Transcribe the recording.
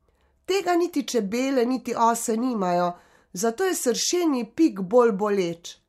Tega niti čebele niti ose nimajo, zato je sršenji pik bolj boleč.